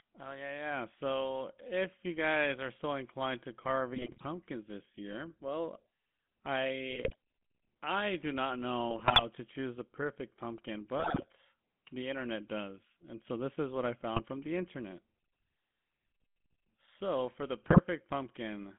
Oh yeah, yeah. So if you guys are so inclined to carving pumpkins this year, well, I I do not know how to choose the perfect pumpkin, but the internet does. And so this is what I found from the internet. So, for the perfect pumpkin,